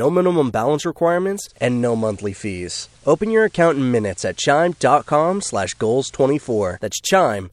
no minimum balance requirements, and no monthly fees. Open your account in minutes at chime.com slash goals24. That's